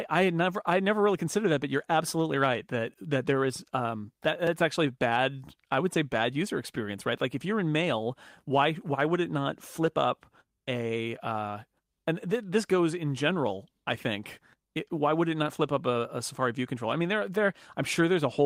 I never I never really considered that, but you're absolutely right that that there is um that that's actually bad I would say bad user experience right like if you're in mail why why would it not flip up a uh and th- this goes in general, I think. It, why would it not flip up a, a, Safari view control? I mean, there, there. I'm sure there's a whole